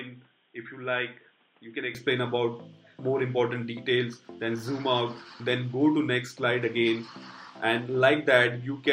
in if you like you can explain about more important details then zoom out then go to next slide again and like that you